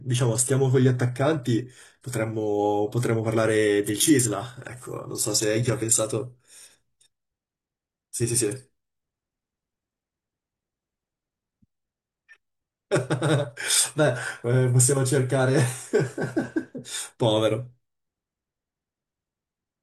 diciamo stiamo con gli attaccanti, potremmo, potremmo parlare del Cisla. Ecco, non so se hai già pensato. Sì, sì, sì. Beh, eh, possiamo cercare. Povero.